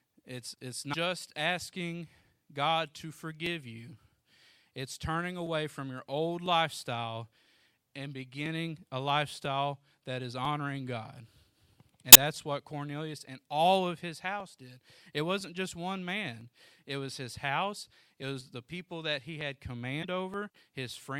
It's, it's not just asking God to forgive you, it's turning away from your old lifestyle and beginning a lifestyle that is honoring God. And that's what Cornelius and all of his house did. It wasn't just one man, it was his house, it was the people that he had command over, his